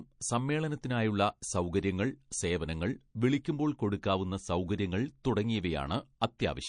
സമ്മേളനത്തിനായുള്ള സൗകര്യങ്ങൾ സേവനങ്ങൾ വിളിക്കുമ്പോൾ കൊടുക്കാവുന്ന സൗകര്യങ്ങൾ തുടങ്ങിയവയാണ് അത്യാവശ്യം